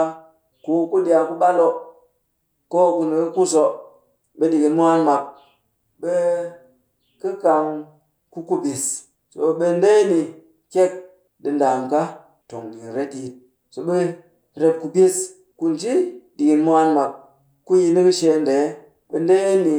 kuku kuɗi a ku ɓal oh, koo a ku nika kus oh. Ɓe ɗikin mwaan mak, ɓe ka kang ku kubis. Toh ɓe ndee ni kyek ɗi ndaam ka tong ɗikin retyit. ɓe rep kubis ku nji ɗikin mwaan mak, ku yi nika shee ndee, ɓe ndeeni,